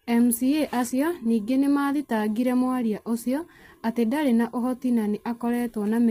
MCA acio ningĩ nĩ mathitangĩrĩ mwaria ũcio atĩ ndarĩ na ũhoti na nĩ akoretwo na